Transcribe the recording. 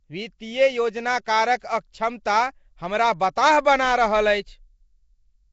वित्तीय योजनाकारक अक्षमता हमरा बताह बना रहल अछि।